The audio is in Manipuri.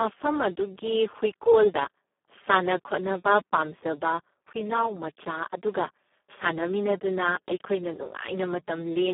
ꯃꯐꯝ ꯑꯗꯨꯒꯤ ꯍꯨꯏꯀꯣꯜꯗ ꯁꯥꯟꯅ ꯈꯣꯠꯅꯕ ꯄꯥꯝꯖꯕ ꯍꯨꯏꯅꯥꯎ ꯃꯆꯥ ꯑꯗꯨꯒ ꯁꯥꯟꯅꯃꯤꯟꯅꯗꯨꯅ ꯑꯩꯈꯣꯏꯅ ꯅꯨꯡꯉꯥꯏꯅ ꯃꯇꯝ